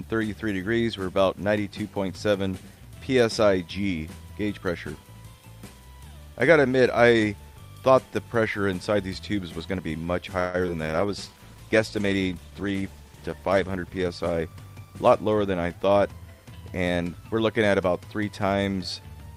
333 degrees, we're about 92.7 PSIG gauge pressure. I gotta admit, I thought the pressure inside these tubes was gonna be much higher than that. I was guesstimating three to 500 PSI, a lot lower than I thought, and we're looking at about three times